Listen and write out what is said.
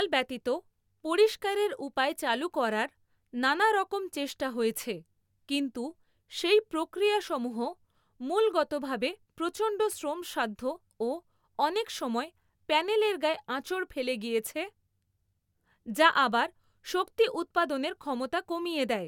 ব্যতীত পরিষ্কারের উপায় চালু করার নানারকম চেষ্টা হয়েছে, কিন্তু সেই প্রক্রিয়াসমূহ মূলগতভাবে প্রচণ্ড শ্রমসাধ্য ও অনেক সময় প্যানেলের গায়ে আঁচড় ফেলে গিয়েছে যা আবার শক্তি উৎপাদনের ক্ষমতা কমিয়ে দেয়।